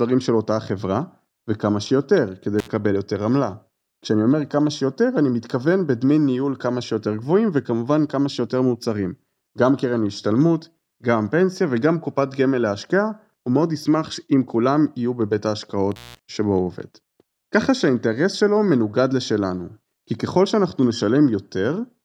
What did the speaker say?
של אותה החברה, וכמה שיותר, כדי לקבל יותר עמלה. כשאני אומר כמה שיותר, אני מתכוון בדמי ניהול כמה שיותר גבוהים, וכמובן כמה שיותר מוצרים. גם קרן השתלמות, גם פנסיה וגם קופת גמל להשקעה, הוא מאוד ישמח אם כולם יהיו בבית ההשקעות שבו הוא עובד. ככה שהאינטרס שלו מנוגד לשלנו, כי ככל שאנחנו נשלם יותר,